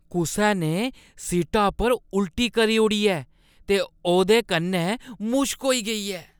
कुसै ने सीटा पर उल्टी करी ओड़ी ऐ ते ओह्दे कन्नै मुश्क होई गेई ऐ।